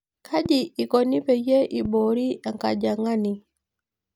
Kaji ikono peyie iboori enkajang'ani?